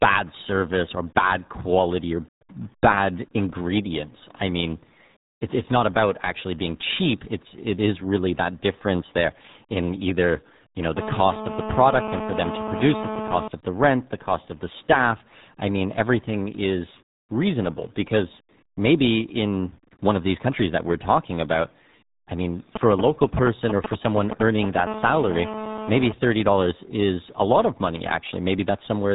bad service or bad quality or bad ingredients. I mean, it's it's not about actually being cheap. It's it is really that difference there in either you know the cost of the product and for them to produce it the cost of the rent the cost of the staff i mean everything is reasonable because maybe in one of these countries that we're talking about i mean for a local person or for someone earning that salary maybe $30 is a lot of money actually maybe that's somewhere